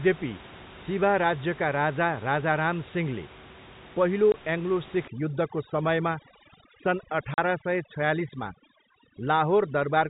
यद्यपि, सिबा राज्यका राजा राजा राम सिंहले पहिलो एङ्ग्लो सिख युद्धको समयमा सन् अठार सय छयालिसमा लाहोर दरबारको